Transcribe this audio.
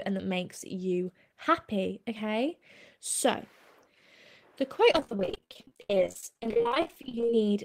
and that makes you happy, okay? So, the quote of the week is In life, you need